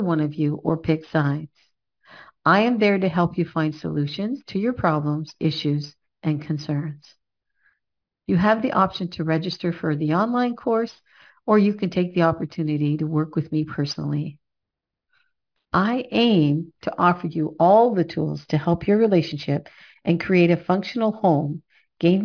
one of you or pick sides. I am there to help you find solutions to your problems, issues, and concerns. You have the option to register for the online course, or you can take the opportunity to work with me personally. I aim to offer you all the tools to help your relationship and create a functional home, gain